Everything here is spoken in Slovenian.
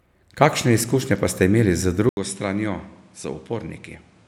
Kakšne izkušnje pa ste imeli z drugo stranjo, z uporniki?